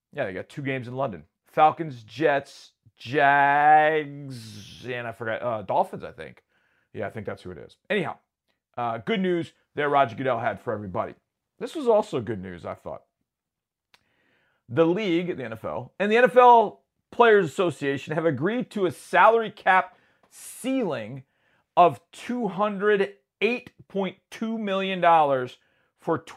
Yeah, they got two games in London Falcons, Jets, Jags, and I forgot, uh, Dolphins, I think. Yeah, I think that's who it is. Anyhow, uh, good news there Roger Goodell had for everybody. This was also good news, I thought. The league, the NFL, and the NFL Players Association have agreed to a salary cap ceiling of $208.2 million for